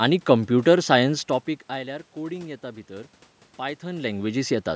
आनी computer science topic आयल्यार coding येता भितर, पायथन लँग्वेजीस येतात.